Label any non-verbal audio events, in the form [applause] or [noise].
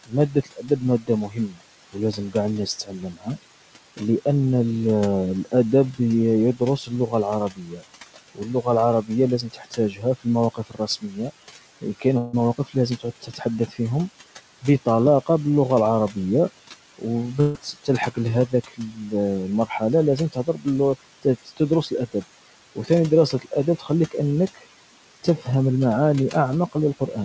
مادة الأدب مادة مهمة، و لازم قاعد الناس تتعلمها. لأن [hesitation] الأدب ي-يدرس اللغة العربية، و اللغة العربية لازم تحتاجها في المواقف الرسمية، كاين المواقف لازم تعود تتحدث فيهم بطلاقة باللغة العربية، و باه ت-تلحق لهذاك [hesitation] المرحلة لازم تهدر بال [hesitation] تدرس الأدب. و ثاني دراسة الأدب تخليك أنك تفهم المعاني أعمق للقرآن.